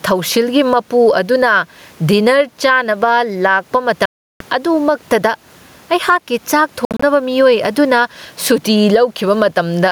ꯊꯧꯁꯤꯜꯒꯤ ꯃꯄꯨ ꯑꯗꯨꯅ ꯗꯤꯅꯔ ꯆꯥꯅꯕ ꯂꯥꯛꯕ ꯃꯇꯝ ꯑꯗꯨꯃꯛꯇꯗ ꯑꯩꯍꯥꯛꯀꯤ ꯆꯥꯛ ꯊꯣꯡꯅꯕ ꯃꯤꯑꯣꯏ ꯑꯗꯨꯅ ꯁꯨꯇꯤ ꯂꯧꯈꯤꯕ ꯃꯇꯝꯗ